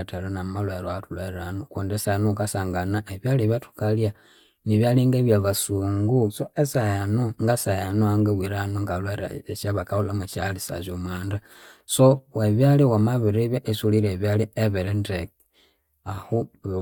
namalwere awatulwere anu kundi sahenu wukasangana ebyalya ebyathukalya nibyalya ngebyabasungu so esahenu ngesahenu ahangabuwirahanu ngalwere esyabakahulhamu esya ulcers omwanda. So ebyalya wamabiribya isiwulirya ebyalya ebirindeke ahu